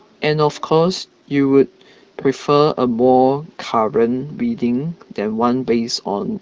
and of course you would prefer a more current reading than one based on